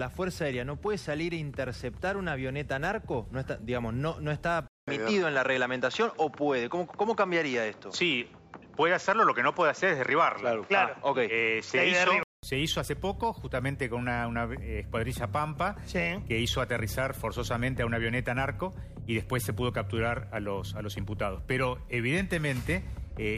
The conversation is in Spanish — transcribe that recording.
la Fuerza Aérea no puede salir e interceptar una avioneta narco, no está, digamos, no, no está permitido en la reglamentación o puede. ¿Cómo, cambiaría esto? Sí, puede hacerlo, lo que no puede hacer es derribarla. Claro, ah, claro. Eh, se, hizo, hace poco, justamente con una, eh, escuadrilla Pampa, que hizo aterrizar forzosamente a una avioneta narco y después se pudo capturar a los, a los imputados. Pero evidentemente eh,